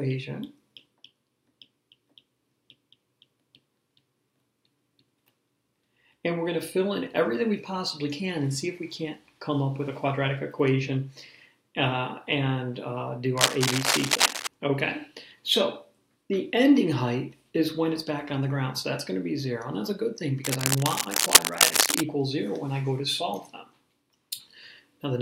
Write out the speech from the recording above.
equation and we're going to fill in everything we possibly can and see if we can't come up with a quadratic equation uh, and uh, do our ABC thing. Okay, so the ending height is when it's back on the ground, so that's going to be zero, and that's a good thing because I want my quadratics to equal zero when I go to solve them. Now the